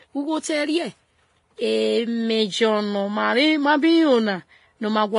keme eme jo no ma bi yo na noa